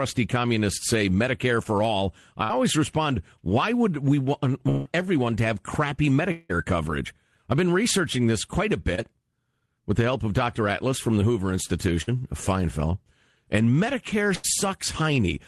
crusty communist say Medicare for all, I always respond, why would we want everyone to have crappy Medicare coverage? I've been researching this quite a bit with the help of Dr. Atlas from the Hoover Institution, a fine fellow. And Medicare sucks heiny.